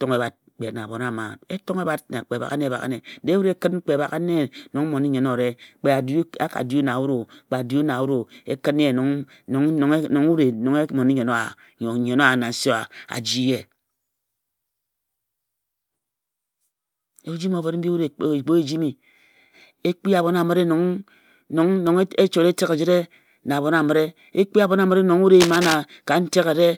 tonghe ebhat kpe na abhon ama a? E tonghe ebhat na kpe baghe nne baghe nne. Dee wut e kǝn kpe baghe nn nong mmon-i-nnyen owǝre Kpe a du a ka du na wut o a ka du na wut o e kǝn ye nong nong wut e nong mmon-i-nnyen owa nyo nnyen owa na nse owa na a ji ye. Ojimi obhǝre mbi wut e gboe ejimi e kpi abhon amǝre nong e chora etek ejǝre na abhon amǝre. E kpii abhon amǝre nong e yim a ka ntek eyere.